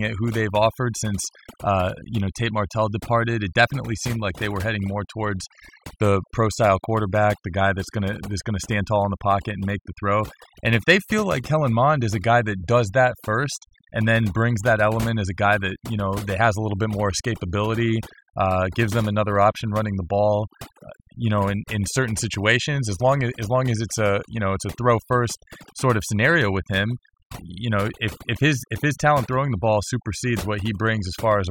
at who they've offered since, uh, you know, Tate Martell departed, it definitely seemed like they were heading more towards the pro style quarterback, the guy that's gonna that's gonna stand tall in the pocket and make the throw. And if they feel like Kellen Mond is a guy that does that first and then brings that element as a guy that you know that has a little bit more escapability, uh, gives them another option running the ball, you know, in, in certain situations, as long as as long as it's a you know it's a throw first sort of scenario with him, you know, if if his if his talent throwing the ball supersedes what he brings as far as a